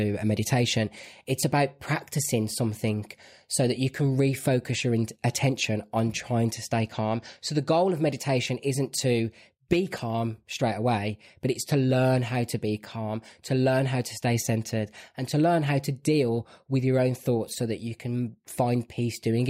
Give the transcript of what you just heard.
a meditation. It's about practicing something so that you can refocus your in- attention on trying to stay calm. So the goal of meditation isn't to be calm straight away, but it's to learn how to be calm, to learn how to stay centered and to learn how to deal with your own thoughts so that you can find peace doing